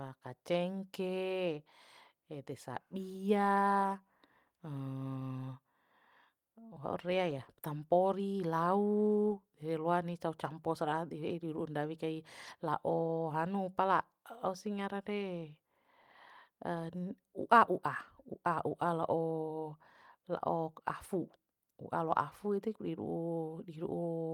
pa kacengke ede sabia waur rea ya patahampori lau re loa ni tau campo sa ra'a di ru'u ndawi kai la'o hanu pala ausi ngaran re u'a u'ah u'a u'a la'o la'o afu u'a la'o afu ede ku di ru'u di ru'u